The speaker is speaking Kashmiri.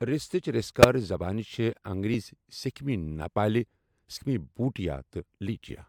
رِیستچہِ رسكٲرِ زبانہٕ چھے٘ انگریزی ،سِكھِمی نیپٲلہِ ، سِكھمی بھوُٹِیا تہٕ لیپچا۔